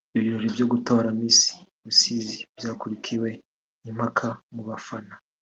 Ibirori byo gutora Miss Rusizi byakurikiwe n’impaka mu bafana